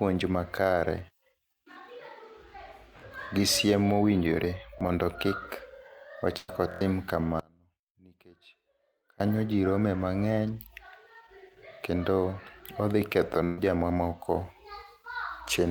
puonj makare, gisiem mowinjore mondo kik ochak otim kamano nikech kanyo ji rome mangény kendo odhi kethone jomamoko